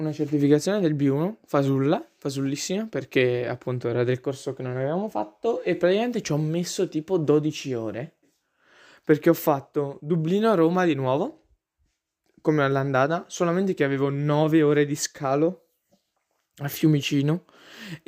una certificazione del B1, fasulla, fasullissima, perché appunto era del corso che non avevamo fatto e praticamente ci ho messo tipo 12 ore, perché ho fatto Dublino-Roma di nuovo, come all'andata, solamente che avevo 9 ore di scalo a Fiumicino